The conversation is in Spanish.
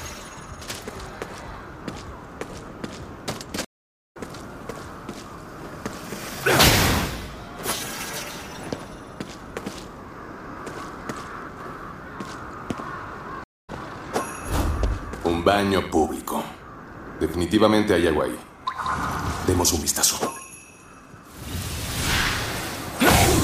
Definitivamente hay algo ahí. Demos un vistazo.